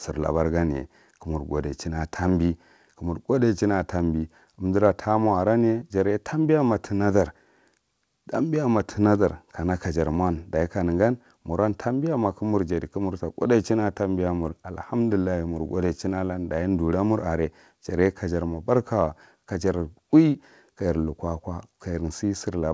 ganye ka mur godaichi a katambi, ka mur godaichin a tabubi umdara ta ma aranye jarye tambiya ma tinadar, tambiyan ma tinadar kana ka jar mon, ɗaya kanegan murran tanbiyan una kamur jadi ka mur tagolichi a tambi mwr allahandullah muur godichin alan dachi ɗura mur are jjarye kka jar mo narkawa, kajar uwi kajan lukowa akow kajar siye sir labar